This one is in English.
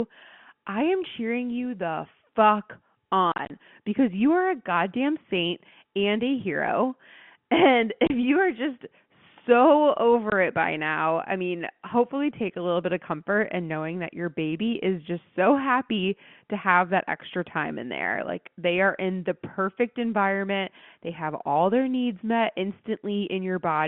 I am cheering you the fuck on because you are a goddamn saint and a hero. And if you are just so over it by now, I mean, hopefully take a little bit of comfort in knowing that your baby is just so happy to have that extra time in there. Like they are in the perfect environment, they have all their needs met instantly in your body,